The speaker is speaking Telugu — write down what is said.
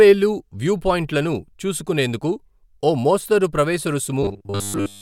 వ్యూపాయింట్లను చూసుకునేందుకు ఓ మోస్తరు ప్రవేశ రుసుము వసూలు